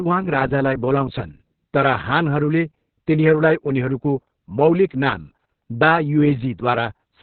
राजालाई बोलाउँछन्, तर हानहरूले तिनीहरूलाई उनीहरूको मौलिक नाम दा युएझीद्वारा